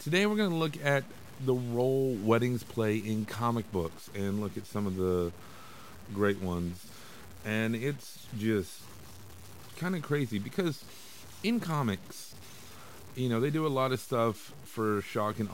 Today, we're going to look at the role weddings play in comic books and look at some of the great ones. And it's just kind of crazy because in comics, you know, they do a lot of stuff for shock and